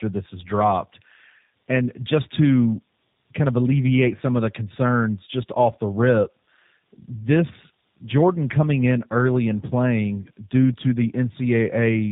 this is dropped. And just to kind of alleviate some of the concerns just off the rip. This Jordan coming in early and playing due to the NCAA,